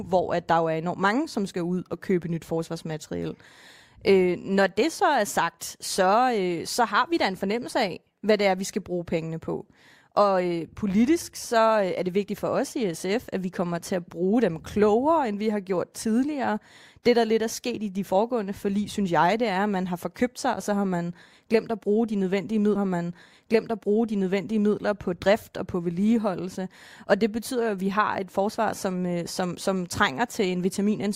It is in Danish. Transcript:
hvor at der jo er enormt mange, som skal ud og købe nyt forsvarsmateriel. Øh, når det så er sagt, så, øh, så har vi da en fornemmelse af, hvad det er, vi skal bruge pengene på. Og øh, politisk så øh, er det vigtigt for os i SF, at vi kommer til at bruge dem klogere, end vi har gjort tidligere det, der lidt er sket i de foregående forlig, synes jeg, det er, at man har forkøbt sig, og så har man glemt at bruge de nødvendige midler på drift og på vedligeholdelse. Og det betyder, at vi har et forsvar, som, øh, som, som trænger til en vitaminindsprøjtning,